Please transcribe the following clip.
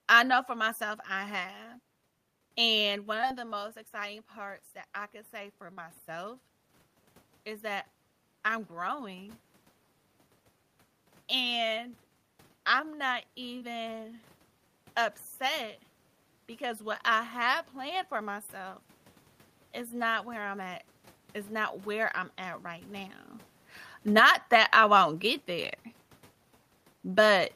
I know for myself, I have. And one of the most exciting parts that I can say for myself is that I'm growing and I'm not even upset because what I had planned for myself is not where I'm at, is not where I'm at right now. Not that I won't get there, but